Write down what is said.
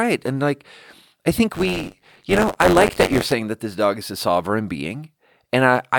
right. And like, I think we, you know, I like that you're saying that this dog is a sovereign being, and I I